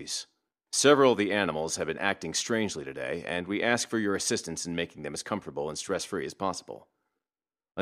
Several of the animals have been acting strangely today, and we ask for your assistance in making them as comfortable and stress free as possible. A